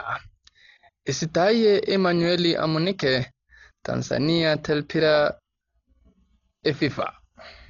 eisitaayie Emanueli Amunike tanzania te mpira efifa